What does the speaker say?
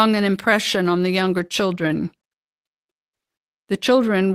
an impression on the younger children. The children